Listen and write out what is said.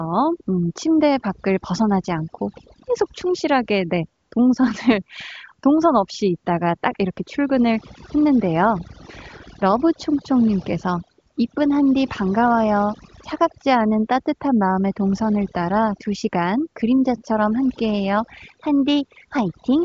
음, 침대 밖을 벗어나지 않고 계속 충실하게, 네, 동선을, 동선 없이 있다가 딱 이렇게 출근을 했는데요. 러브총총님께서 이쁜 한디 반가워요. 차갑지 않은 따뜻한 마음의 동선을 따라 2시간 그림자처럼 함께해요. 한디 화이팅